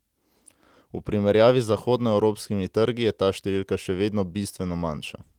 V primerjavi z zahodnoevropskimi trgi je ta številka še vedno bistveno manjša.